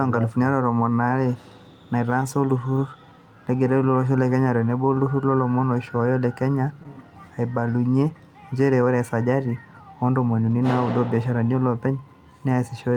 loonkalifuni are o tomon oile nataasa olturur legelari olosho le Kenya o tenebo olturur loolomon lolosho le Kenya eibalunye njere ore esajati o ntomon unii o naudo o biasharani o lopeny nesishore